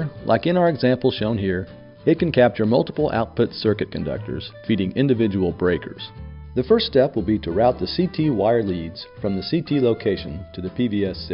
like in our example shown here, it can capture multiple output circuit conductors feeding individual breakers. The first step will be to route the CT wire leads from the CT location to the PVS6.